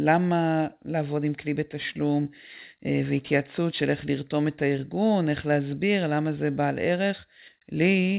למה לעבוד עם כלי בתשלום אה, והתייעצות של איך לרתום את הארגון, איך להסביר למה זה בעל ערך. לי